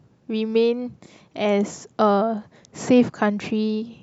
remain as a safe country